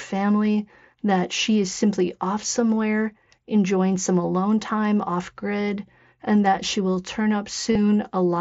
family, that she is simply off somewhere, enjoying some alone time off grid, and that she will turn up soon